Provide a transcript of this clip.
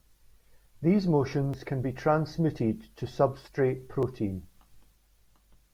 These motions can be transmitted to substrate protein.